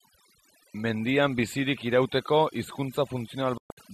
Mendian bizirik irauteko hizkuntza funtzional bat